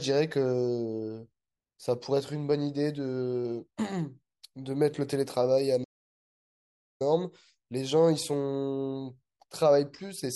dirais que ça pourrait être une bonne idée de, de mettre le télétravail à norme. Les gens, ils sont travaillent plus et